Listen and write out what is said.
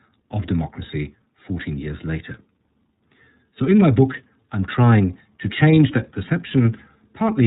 of democracy 14 years later. So, in my book, I'm trying to change that perception partly